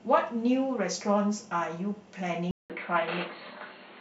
what new restaurants are you planning to try next